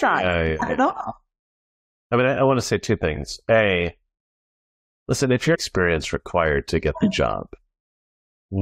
at all. I mean, I, I want to say two things. A, listen, if you're experience required to get the job.